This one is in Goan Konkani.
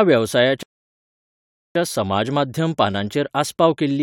वेवसायाच्या समाज माध्यम पानांचेर आस्पाव केल्लीं